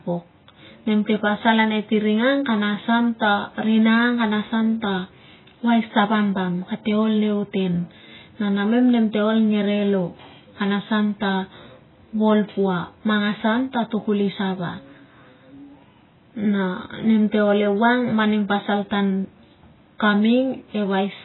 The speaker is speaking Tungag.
Nem te pasal ane ti ring ang kana asan ta, rina ang kana asan ta vaisavambam, kate ol nei uten, na namem, nemte ol ngerelo, kana asan ta volpua, mang asan ta tukulisava, na nem te ol ewang. Man nem pasal tan kaming e vaisa,